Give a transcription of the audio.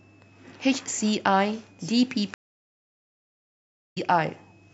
H C I D P I